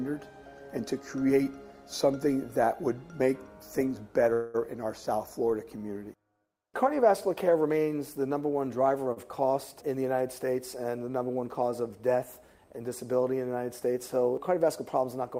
and to create something that would make things better in our South Florida community. Cardiovascular care remains the number one driver of cost in the United States and the number one cause of death and disability in the United States. So cardiovascular problems are not going